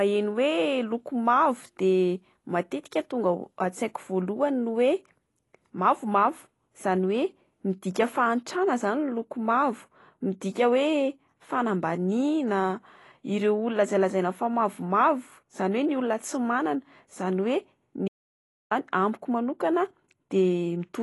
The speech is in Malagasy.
maheno hoe loko mavo dia matetika tonga ao an-tsaiko voalohany ny hoe mavomavo. Izany hoe midika fahantrana izany ny loko mavo, midika hoe fanambanina. Ireo olona izay lazaina fa mavomavo, izany hoe ny olona tsy manana. Izany hoe ny izany amiko manokana de mitory